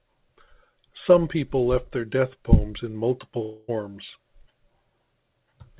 Some people left their death poems in multiple forms.